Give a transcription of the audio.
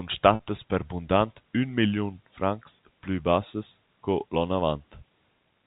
stattas per bundant ün milliun francs plü bassas co l’on avant.